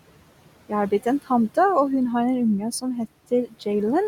Jeg har blitt en tante, og hun har en unge som heter Jaylen.